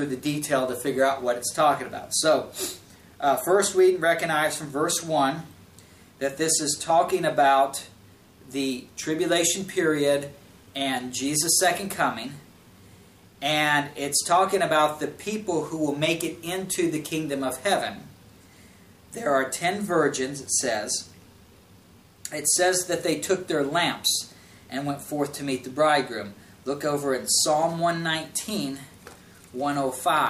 the detail to figure out what it's talking about. So uh, first we recognize from verse 1 that this is talking about the tribulation period and Jesus' second coming. And it's talking about the people who will make it into the kingdom of heaven there are ten virgins, it says. It says that they took their lamps and went forth to meet the bridegroom. Look over in Psalm 119, 105.